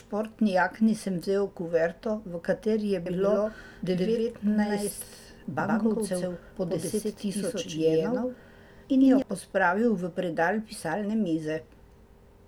športni jakni sem vzel kuverto, v kateri je bilo devetnajst bankovcev po deset tisoč jenov, in jo pospravil v predal pisalne mize.